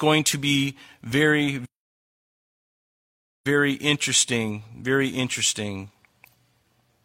going to be very, very interesting. Very interesting.